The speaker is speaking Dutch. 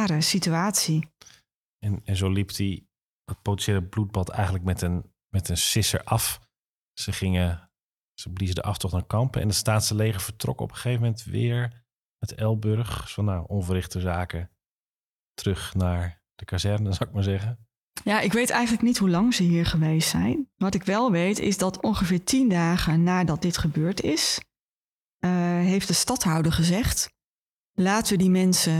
situatie. En, en zo liep die, dat potentiële bloedbad eigenlijk met een, met een sisser af. Ze gingen, ze bliezen de aftocht naar kampen. En het staatse leger vertrok op een gegeven moment weer het Elburg. van nou, onverrichte zaken. Terug naar de kazerne, zou ik maar zeggen. Ja, ik weet eigenlijk niet hoe lang ze hier geweest zijn. Wat ik wel weet is dat ongeveer tien dagen nadat dit gebeurd is, eh, heeft de stadhouder gezegd: laten we die mensen